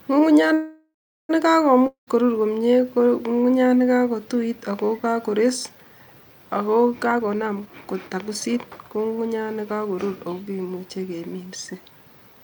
Ng'ung'unyat ne kakomuch korur komie ko Ng'ung'unyat ne kagotuit ako kagores ako kagonam kotangusit, ko Ng'ung'unyat ne kagorur ako kimuchei keminset.